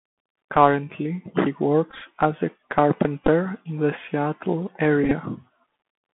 Currently, he works as a carpenter in the Seattle area.